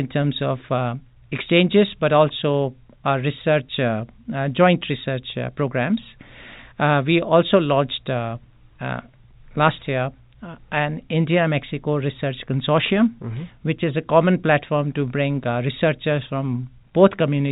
in terms of exchanges, but also our research, joint research programs. we also launched last year uh, an India Mexico Research Consortium, mm-hmm. which is a common platform to bring uh, researchers from both